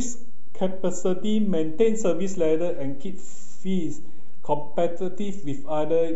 capacity maintain service level and keep fees competitive with other